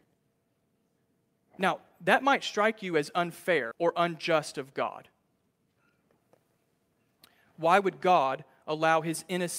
Now, that might strike you as unfair or unjust of God. Why would God allow his innocent